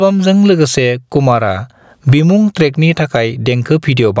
एल्बमजों लोगोसे कुमारा बिमुं ट्रेकनि थाखाय देंखो भिडिय'